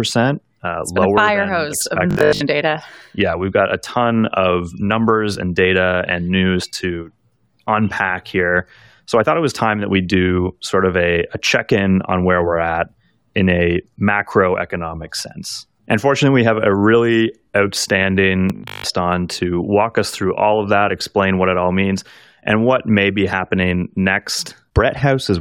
3%. Uh, lower fire hose expected. of inflation data. Yeah, we've got a ton of numbers and data and news to unpack here. So I thought it was time that we do sort of a, a check in on where we're at in a macroeconomic sense. And fortunately, we have a really outstanding guest on to walk us through all of that, explain what it all means, and what may be happening next. Brett House is